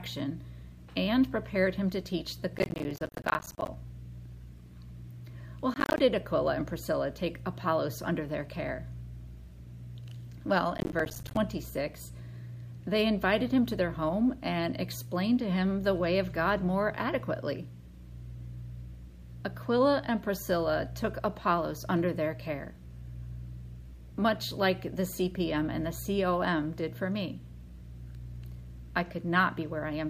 and prepared him to teach the good news of the gospel. Well, how did Aquila and Priscilla take Apollos under their care? Well, in verse 26, they invited him to their home and explained to him the way of God more adequately. Aquila and Priscilla took Apollos under their care, much like the CPM and the COM did for me. I could not be where I am